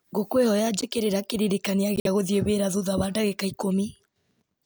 ngũkwĩhoya njĩkĩrĩra kĩririkania gĩa gũthiĩ wĩra thutha wa ndagĩka ikũmi